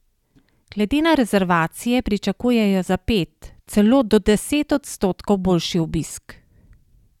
Glede na rezervacije pričakujejo za pet, celo do deset odstotkov boljši obisk.